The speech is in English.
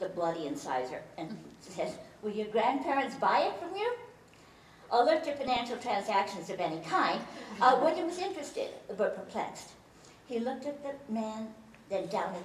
the bloody incisor and said, will your grandparents buy it from you? Alert to financial transactions of any kind, uh, William was interested but perplexed. He looked at the man, then down at